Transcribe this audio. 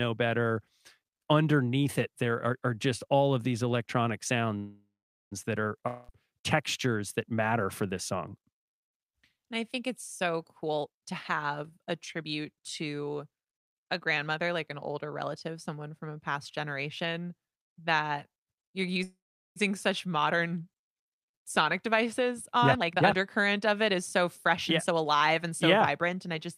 Know Better, underneath it, there are, are just all of these electronic sounds that are, textures that matter for this song. And I think it's so cool to have a tribute to a grandmother, like an older relative, someone from a past generation that you're using such modern sonic devices on yeah. like the yeah. undercurrent of it is so fresh and yeah. so alive and so vibrant and i just